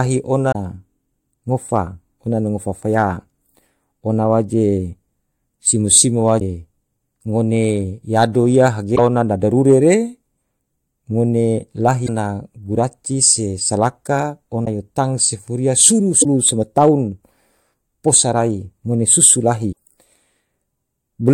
lahi ona na ngofa ona na ngofa faya ona waje simo simo waje ngone yado iyah gela ona dadarure re ngone lahi na guraci se salaka ona yo tang seforia suru segulu seba tahun posa rai ngone susu lahi